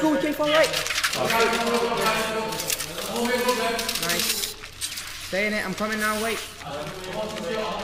school, keep on right. Nice. Stay in it, I'm coming now, wait.